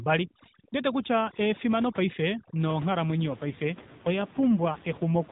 mbali. Ondiwete kutya efimano paife nonghalamwenyo yopaife oya pumbwa exumokomesho